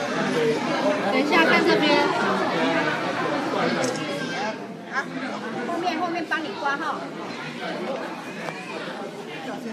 等一下，看这边。啊，后面后面帮你挂号。